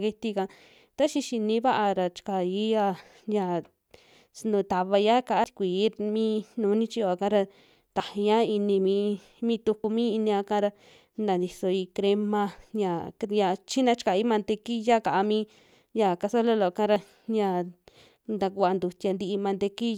espagueti'ka ta xia xini va'a ra chikaia ya sinu tavaia kaa tikui mii nu nichiyoa'ka ra tajaia ini mii, mi tuku mi inia'ka ra, tantisoi crema ya kek xina chikai mantequilla kaa mi ya cazuela loo'ka ra xia tukuva ntutia tii mantequilla